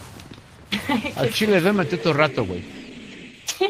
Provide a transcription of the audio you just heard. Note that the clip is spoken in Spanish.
Al chile, démate otro rato, güey.